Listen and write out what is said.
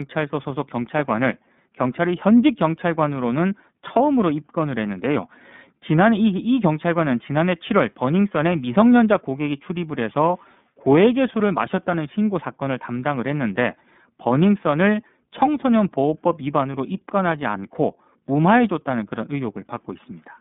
소속 경찰관을 경찰이 현직 경찰관으로는 처음으로 입건을 했는데요. 지난 이, 이 경찰관은 지난해 7월 버닝썬에 미성년자 고객이 출입을 해서 고액의 술을 마셨다는 신고 사건을 담당을 했는데 버닝썬을 청소년 보호법 위반으로 입건하지 않고 무마해줬다는 그런 의혹을 받고 있습니다.